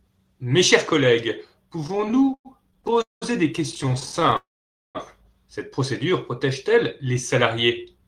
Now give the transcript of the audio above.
Mes chers collègues, pouvons-nous poser des questions simples ? Cette procédure protège-t-elle les salariés